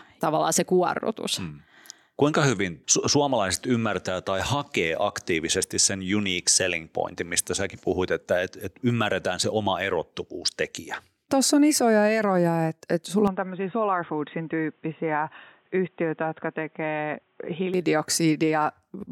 tavallaan se kuorrutus. Mm. Kuinka hyvin su- suomalaiset ymmärtää tai hakee aktiivisesti sen unique selling pointin, mistä säkin puhuit, että et, et ymmärretään se oma erottuvuustekijä? Tuossa on isoja eroja, että et sulla on tämmöisiä Solar Foodsin tyyppisiä yhtiöitä, jotka tekee hiilidioksidia